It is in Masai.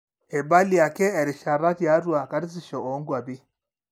eibali ake erishata tiatwa karsisisho oonkwapi